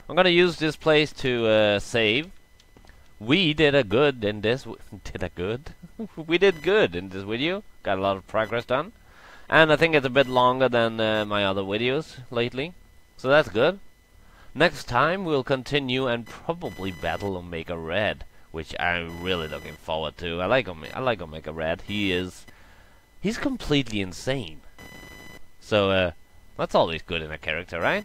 I'm gonna use this place to uh, save. We did a good in this. did a good. we did good in this video. Got a lot of progress done, and I think it's a bit longer than uh, my other videos lately, so that's good. Next time we'll continue and probably battle Omega Red, which I'm really looking forward to. I like Omega, I like Omega Red. He is, he's completely insane. So uh, that's always good in a character, right?